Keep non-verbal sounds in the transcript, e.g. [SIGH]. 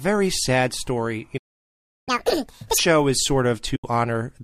very sad story. You know, [CLEARS THROAT] this show is sort of to honor